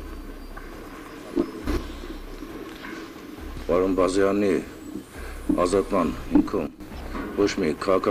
Պարոն Բազյանի ազատման ինքում ոչ մի